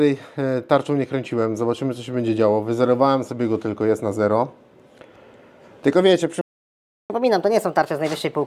tutaj e, tarczą nie kręciłem. Zobaczymy, co się będzie działo. Wyzerowałem sobie go tylko, jest na zero. Tylko wiecie, przypominam, to nie są tarcze z najwyższej półki,